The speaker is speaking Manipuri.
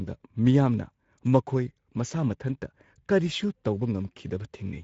ꯃꯤꯌꯥꯝꯅ ꯃꯈꯣꯏ ꯃꯁꯥ ꯃꯊꯟꯇ ꯀꯔꯤꯁꯨ ꯇꯧꯕ ꯉꯝꯈꯤꯗꯕ ꯊꯦꯡꯅꯩ꯫